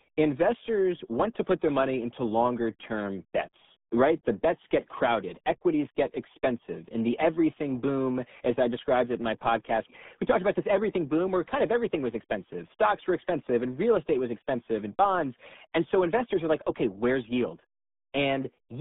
investors want to put their money into longer term bets, right? The bets get crowded, equities get expensive. In the everything boom, as I described it in my podcast, we talked about this everything boom where kind of everything was expensive. Stocks were expensive and real estate was expensive and bonds. And so investors are like, okay, where's yield? And